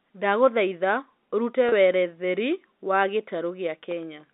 ndagũthaĩtha ũrũte weretheri wa gĩtarũ gĩa kenya